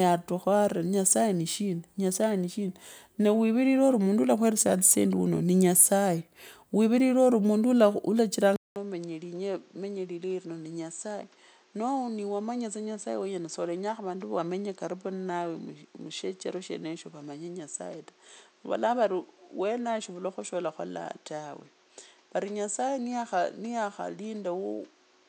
naa tukhao ari nyasaye nishina, nyasaye nishina, nee wivikire ari mundu ulakwevesyanga tsisendi wavuno ni nyasaye, wivire ori mundu ulakhu ulachiranga neumenya limenya lilei lino ni nyasaye, noo niwe wamanya. Nyasaye wenyene, si wenya kha vundi va wamenya mnaivo karibu nnawe musheechero shenesho wamanye nyasaye niyakhulinda woo